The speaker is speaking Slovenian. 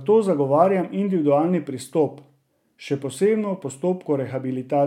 Zato zagovarjam individualni pristop, še posebno v postopku rehabilitacije.